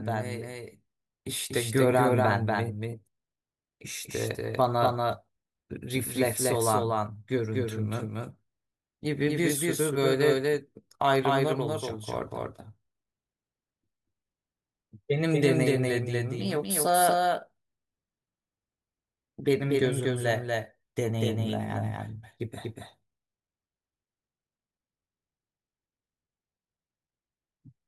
ben mi? İşte gören ben mi? İşte bana refleks olan görüntü mü? Gibi bir sürü böyle ayrımlar olacak orada. Benim deneyimlediğim mi yoksa benim gözümle deneyimleyen mi? Gibi.